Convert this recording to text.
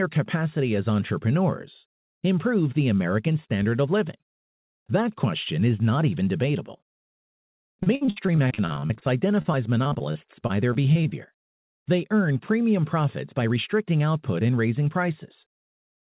their capacity as entrepreneurs, improve the American standard of living. That question is not even debatable. Mainstream economics identifies monopolists by their behavior, they earn premium profits by restricting output and raising prices.